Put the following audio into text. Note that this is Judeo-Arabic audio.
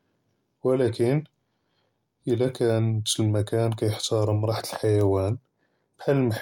וְלָקִין אִלָּא קָאן שִי מָקַאן כּיַחְתַארֵם רַחַאת אֶלְחַיַואן בְּחֵאל